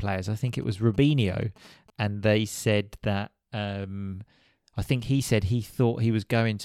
players, I think it was Robinho, and they said that. Um, I think he said he thought he was going to